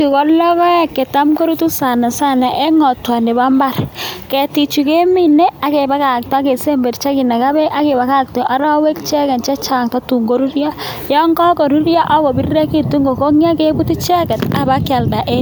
ko logoek chetam korutu sana sana en ng'otwet ab mbaar, ketichu kemine akebakakta kesemberchi ak kinaga beek akibakakte orowek ichegen chechang' tatun koruryo, yon kakoruryo akobirirekitun kokong'yo kebut icheket akebakyalda en